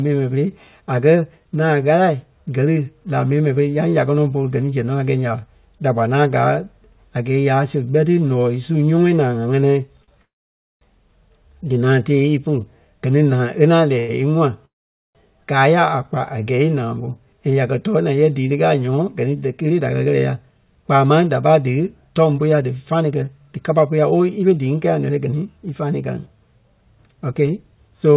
mii yée mɛi pere a kɛ̀ ŋaŋ ɣala gɛ lí lá mii yée mɛi pere ǹyaŋ ya kɛ̀ nɔ bôlu gɛ ni zɛŋ nɔ ya gɛi nya ɓa da kpa ŋaŋ gaa a gɛɛ ya séri ɓɛ ti ǹɔɔ su nyɔmɔɔ naa a ŋ̀á-ŋanaa. Dí ŋaŋ tɛɛ ípolu. Gɛ ní naa e ŋaŋ lɛɛ íŋua. Gáa ya a kpai a gɛɛ í naa ɓo and ya kɛ̀ tɔɔ naa yɛ díi ti káa a nyɔmɔɔ gɛ ní díkelee da kɛ̀ ɣɛlɛ ya. Kpaa máŋ da pai dí tɔ̂ŋ pui ya dí fanii kɛi, dí kapa pú oo ífe dii ŋí kɛi a ǹɛ́lɛɛ gɛ ni í fanii ka ŋí Ok. So